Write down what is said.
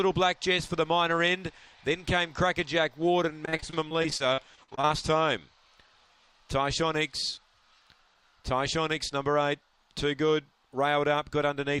Little Black Jess for the minor end. Then came Crackerjack Ward and Maximum Lisa last time. Tyshonix. Tyshonix, number eight. Too good. Railed up. Got underneath